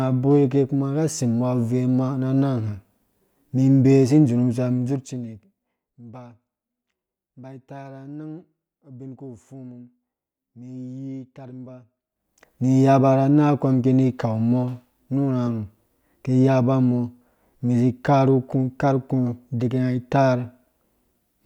buwuke kuma ka sim kubo avee mãã nã nangã ha mĩ mbei sĩ ndzurh mum suwa mĩ dzurh tsĩndĩ ĩba, iba itai ra nãng bin kũ fũ mum mĩ yii tarhimba yaba na nangã ko mĩ kinĩ ku mɔ ki yaba mɔ mĩĩ zĩ karhũ kũũ karh kũũ idiku ngã itarr